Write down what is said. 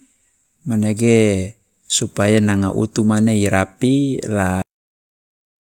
manege supaya nanga utu mane i rapi, supaya